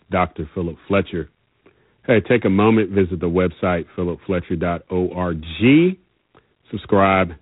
Dr. Philip Fletcher. Hey, take a moment, visit the website, philipfletcher.org, subscribe